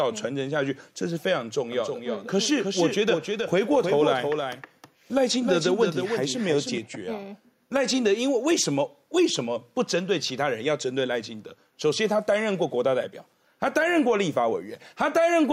道，传承下去，这是非常重要的。嗯。可是，我觉得回过头来，赖清德的问题还是没有解决啊。赖清德，因为为什么为什么不针对其他人，要针对赖清德？首先，他担任过国大代表。他担任过立法委员，他担任过